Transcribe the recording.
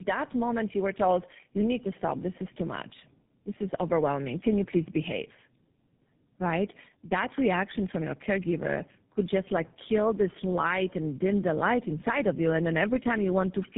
that moment you were told you need to stop this is too much this is overwhelming can you please behave right that reaction from your caregiver could just like kill this light and dim the light inside of you and then every time you want to